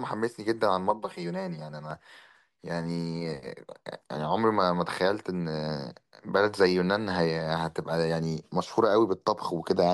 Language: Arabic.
محمسني جدا عن المطبخ اليوناني يعني أنا يعني يعني عمري ما ما تخيلت إن آه، بلد زي يونان هي هتبقى يعني مشهورة قوي بالطبخ وكده